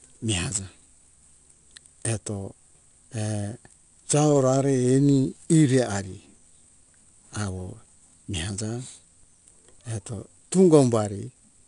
mi haza eto err sawo ra re ani ire ari awo mehaja eto tunga bari